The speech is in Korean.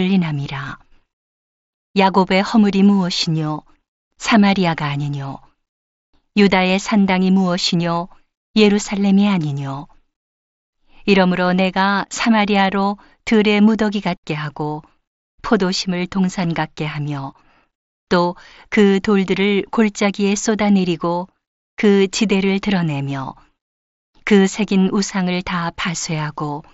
인함이라 야곱의 허물이 무엇이뇨 사마리아가 아니뇨 유다의 산당이 무엇이뇨 예루살렘이 아니뇨 이러므로 내가 사마리아로 들의 무더기 같게 하고 포도심을 동산 같게 하며 또 그 돌들을 골짜기에 쏟아내리고 그 지대를 드러내며 그 새긴 우상을 다 파쇄하고